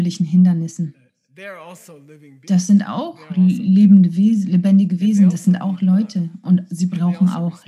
Hindernissen. Das sind auch lebende Wesen, lebendige Wesen, das sind auch Leute und sie brauchen auch